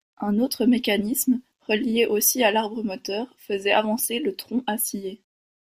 Un autre mécanisme, relié aussi à l'arbre moteur, faisait avancer le tronc à scier.